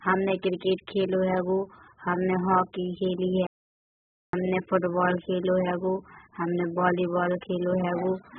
हमने क्रिकेट खेलो हैंगो हमने हॉकी खेली हैंगी। हमने फुटबॉल खेलो हैंगो हमने बॉलीबॉल खेलो हैंगो।